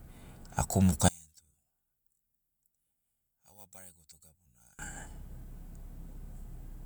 akumukaiani tu au abaregoto gabuna